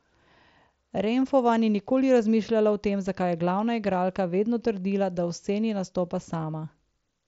Renfrova ni nikoli razmišljala o tem, zakaj je glavna igralka vedno trdila, da v sceni nastopa sama.